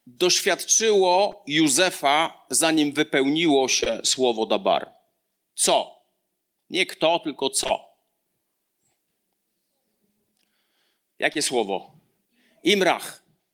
doświadczyło Józefa, zanim wypełniło się słowo Dabar? Co? Nie kto, tylko co. Jakie słowo? Imrach.